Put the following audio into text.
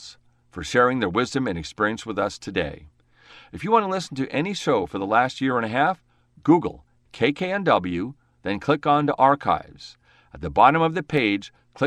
for sharing their wisdom and experience with us today. If you want to listen to any show for the last year and a half, Google KKNW, then click on to Archives. At the bottom of the page, click